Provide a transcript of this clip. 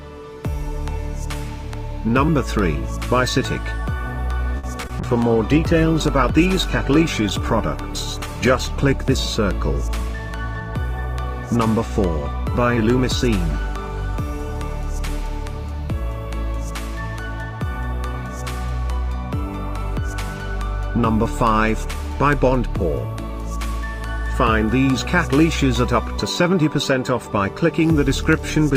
Number 3, Bicitic. For more details about these leashes products, just click this circle. Number 4, by Lumicene. Number 5, by Bondpaw. Find these cat leashes at up to 70% off by clicking the description